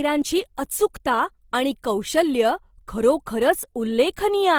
कारागिरांची अचूकता आणि कौशल्य खरोखरच उल्लेखनीय